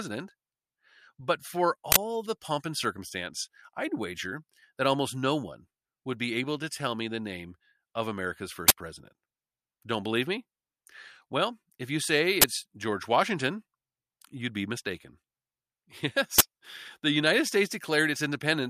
president. But for all the pomp and circumstance, I'd wager that almost no one would be able to tell me the name of America's first president. Don't believe me? Well, if you say it's George Washington, you'd be mistaken. Yes. The United States declared its independence